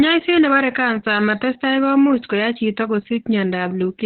Konyoiset ne bore kansa ama testai komuch koyai chito kosich myondo ab